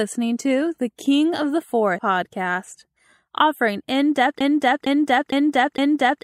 listening to the King of the Fourth podcast, offering in depth